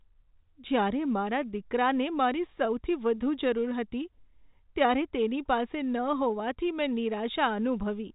જ્યારે મારા દીકરાને મારી સૌથી વધુ જરૂર હતી ત્યારે તેની પાસે ન હોવાથી મેં નિરાશા અનુભવી.